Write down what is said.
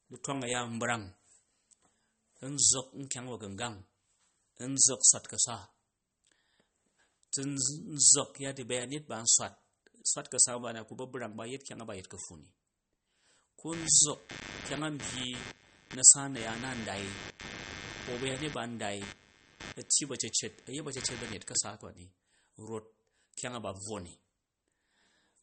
dutwang aya n brang n zzak nkyang bagungang n zzak swatkasa, tu nzzak yya ji bayanyet ba n swat swatkasa nba na ku ba brang ba yet kyang a ba yet kapffun ni, ku n zzak kyang an byyi nasa nayaan na ndai au bayanyet ba ndai a tyia yet bacecet banyet kasa ba ni rot kyanga ba bwo ni,